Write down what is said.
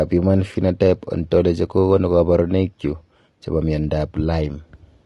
Human Phenotype Ontology kokonu koborunoikchu chebo miondab Lyme.